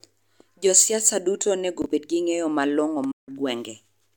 Josiasa duto onego obed gi ny'eyo malong'o gwen'ge.